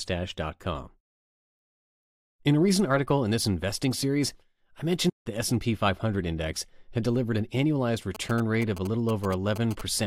MrMoneyMustache.com. In a recent article in this investing series, I mentioned the S&P 500 index had delivered an annualized return rate of a little over 11%,